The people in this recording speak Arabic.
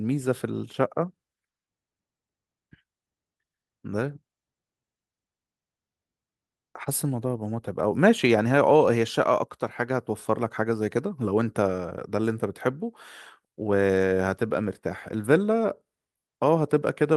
الميزة في الشقة ده حاسس الموضوع هيبقى متعب أوي ماشي يعني هي اه هي الشقة أكتر حاجة هتوفر لك حاجة زي كده لو أنت ده اللي أنت بتحبه وهتبقى مرتاح الفيلا اه هتبقى كده